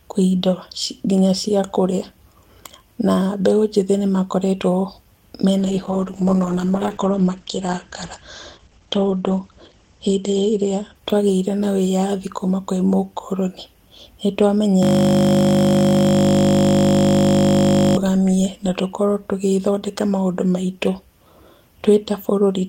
kwĩ indo nginya cia kũrĩa, na mbeũ njĩthĩ nĩmakoretwo mena ihoru mũno na magakorwo makĩrakara, tondũ hĩndĩ ĩrĩa twagĩire na wĩyathi kuuma kwĩ mũkoroni, nĩtwamenyete twĩrũgamie na tũkorwo gũthondeka maũndũ maitũ, twĩ ta bũrũri